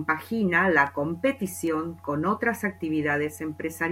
compagina la competición con otras actividades empresariales.